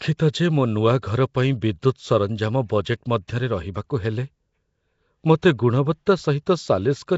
ଦୁଃଖିତ ଯେ ମୋ ନୂଆ ଘର ପାଇଁ ବିଦ୍ୟୁତ ସରଞ୍ଜାମ ବଜେଟ୍‌‌‌ ମଧ୍ୟରେ ରହିବାକୁ ହେଲେ, ମୋତେ ଗୁଣବତ୍ତା ସହିତ ସାଲିସ